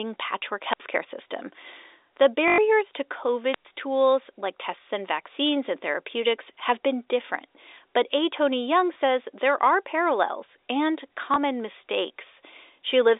patchwork healthcare system. The barriers to COVID's tools, like tests and vaccines and therapeutics, have been different. But A. Toni Young says there are parallels and common mistakes. She lives